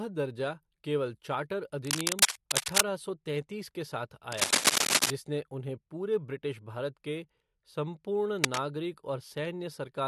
दर्जा केवल चार्टर अधिनियम, अठारह सौ तैंतीस के साथ आया, जिसने उन्हें पूरे ब्रिटिश भारत के "संपूर्ण नागरिक और सैन्य सरकार